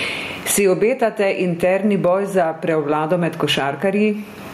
Si obetate interni boj za prevlado med košarkarji?